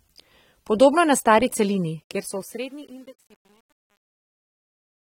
Podobno je na stari celini, kjer so osrednji indeksi blizu ali na izhodišču.